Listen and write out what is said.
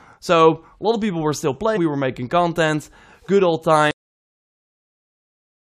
So a lot of people were still playing. We were making content. Good old time.